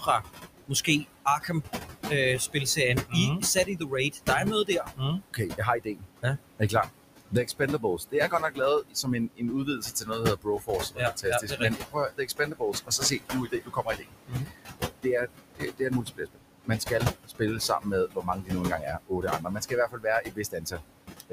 fra måske Arkham øh, spilserien mm-hmm. i mhm. sat i The Raid. Der er mm-hmm. noget der. Mm-hmm. Okay, jeg har idéen. Ja. Er I klar? The Expendables. Det er godt nok lavet som en, en udvidelse til noget, der hedder Broforce, som ja, er fantastisk. Ja, det er Men prøv at The Expendables, og så se, nu, idé, nu kommer idéen. Mm-hmm. Det er, øh, det er et multiplayer-spil. Man skal spille sammen med, hvor mange de nu engang er, otte andre. Man skal i hvert fald være et vist antal